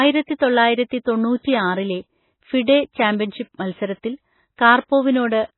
ആയിരത്തിതൊള്ളയിരത്തിതൊണ്ണൂറ്റിആറിലെ FIDE championship മത്സരത്തിൽ കാർപോവിനോട്